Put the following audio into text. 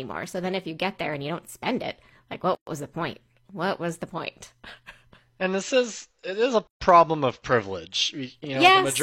anymore. So then if you get there and you don't spend it, like what was the point? What was the point? And this is it is a problem of privilege. You know, yes. the